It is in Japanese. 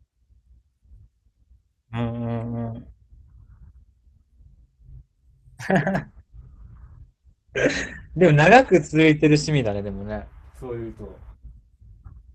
うんうんうん。でも長く続いてる趣味だね、でもね。そういうと。